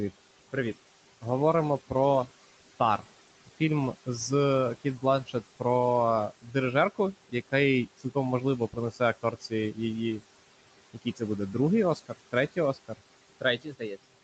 Привіт. Говоримо про Тар. Фільм з Кейт Бланшет про дирижерку, який цілком можливо принесе акторці її. Який це буде? Другий Оскар? Третій Оскар? Третій, здається.